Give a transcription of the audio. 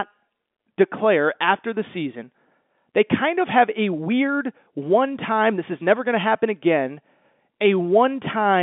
declare after the season, they kind of have a weird one time, this is never going to happen again, a one time